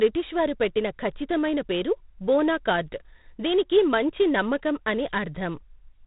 British వారు పెట్టిన ఖచ్చితమైన పేరు బోనాకార్డ్, దీనికి మంచి నమ్మకం అని అర్థం.